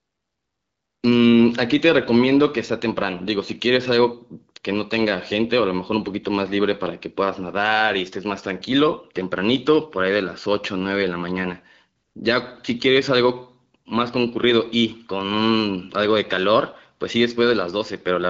Mm, aquí te recomiendo que sea temprano. Digo, si quieres algo que no tenga gente o a lo mejor un poquito más libre para que puedas nadar y estés más tranquilo, tempranito, por ahí de las 8, o 9 de la mañana. Ya si quieres algo más concurrido y con un- algo de calor, pues sí después de las 12. pero la